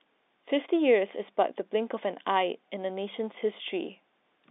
fifty years is but the blink of an eye in a nation's history